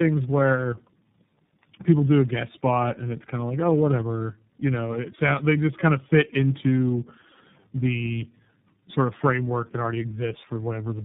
things where people do a guest spot, and it's kind of like, oh, whatever. You know, it sound they just kind of fit into the sort of framework that already exists for whatever the